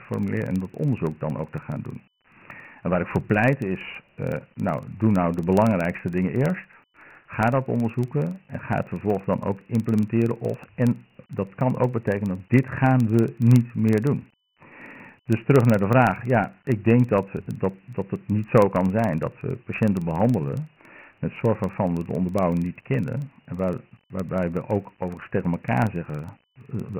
formuleren en dat onderzoek dan ook te gaan doen. En waar ik voor pleit is, uh, nou, doe nou de belangrijkste dingen eerst. Ga dat onderzoeken en ga het vervolgens dan ook implementeren. Of, en dat kan ook betekenen, dat dit gaan we niet meer doen. Dus terug naar de vraag. Ja, ik denk dat, dat, dat het niet zo kan zijn dat we patiënten behandelen met zorg waarvan we de onderbouwing niet kennen. En waar, waarbij we ook overigens tegen elkaar zeggen, eh,